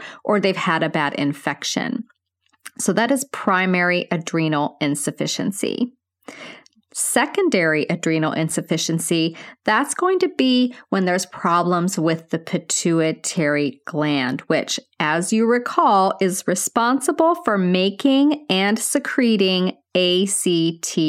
or they've had a bad infection. So that is primary adrenal insufficiency. Secondary adrenal insufficiency, that's going to be when there's problems with the pituitary gland, which, as you recall, is responsible for making and secreting ACTH.